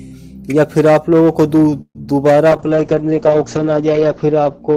या फिर आप लोगों को दोबारा अप्लाई करने का ऑप्शन आ जाए या फिर आपको